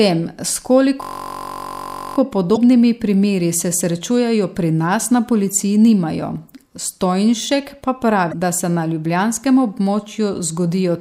tem, s koliko podobnimi primeri se srečujejo pri nas, na policiji nimajo, Stojnšek pa pravi, da se na ljubljanskem območju zgodijo